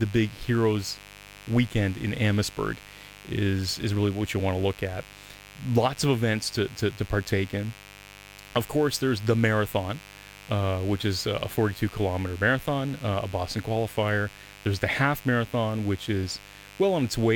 big heroes weekend in Amherstburg is is really what you want to look at. Lots of events to, to, to partake in. Of course, there's the marathon, uh, which is a 42 kilometer marathon, uh, a Boston qualifier. There's the half marathon, which is well on its way